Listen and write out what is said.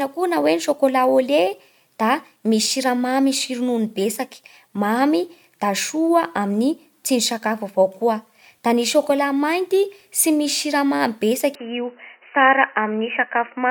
koa na hoe chocolat au lait da misy siramamy sy ronono betsaky, mamy da soa amin'ny tsindrin-tsakafo avao koa. Da ny sôkôla mainty tsy misy siramamy betsaky i io, tsara amin'ny sakafo